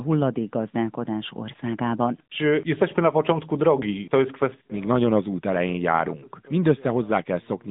hulladékgazdálkodás országában. Még nagyon az út elején járunk. Mindössze hozzá kell szokni